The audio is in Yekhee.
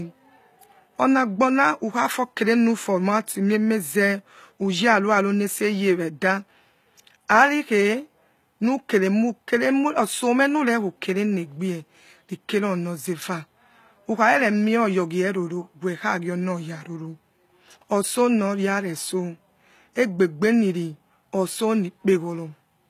onagbona ukhaforkẹre nuformatimie meh zeh uyarua ror ne ese yeh weh eda arikhe nukeremukere muotsomeh nurekhu kerenegbie rikeronotzeva ukharere mie oya ogie roro kha gi onoya roro otso ni ikpeghoro